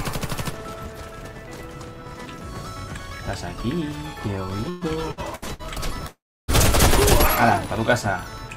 Estás aquí. Te oído. Hala, para tu casa.